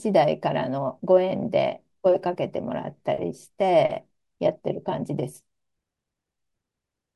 時代からのご縁で声かけてもらったりして、やってる感じです。